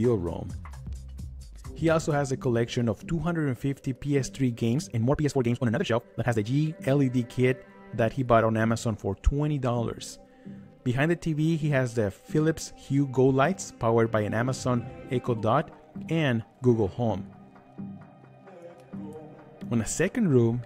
deal, Rome. He also has a collection of 250 PS3 games and more PS4 games on another shelf that has the G LED kit that he bought on Amazon for $20. Behind the TV, he has the Philips Hue Go lights powered by an Amazon Echo Dot and Google Home. On a second room,